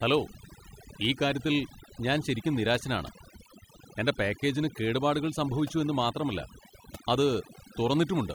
Hello, ഈ കാര്യത്തിൽ ഞാൻ ശരിക്കും നിരാശനാണ്. എന്റെ പാക്കേജിന് കേടുപാടുകൾ സംഭവിച്ചു എന്ന് മാത്രമല്ല, അത് തുറന്നിട്ടുമുണ്ട്